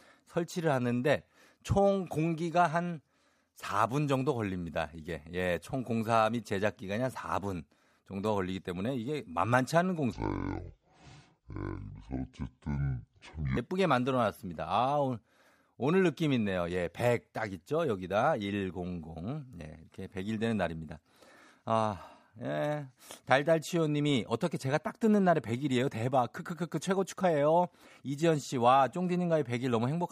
설치를 하는데 총 공기가 한 4분 정도 걸립니다. 이게 예, 총 공사 및 제작 기간이 한 4분 정도 걸리기 때문에 이게 만만치 않은 공사예요. 예, 그래서 어쨌든 참 예쁘게 만들어 놨습니다. 아, 오늘, 오늘 느낌 있네요. 예, 100 딱 있죠? 여기다 100. 예, 이렇게 100일 되는 날입니다. 아, 예. 달달치오님이 어떻게 제가 딱 듣는 날에 100일이에요? 대박. 크크크크 최고 축하해요. 이지연 씨, 와 쫑디님과의 100일 너무 행복한